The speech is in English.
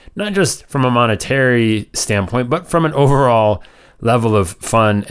not just from a monetary standpoint, but from an overall level of fun